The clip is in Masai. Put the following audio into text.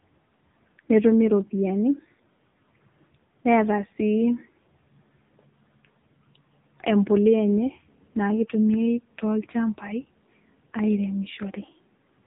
netumi iropiyiani neeta sii empuliya enye naa kitumiae toolchampai aairemishore.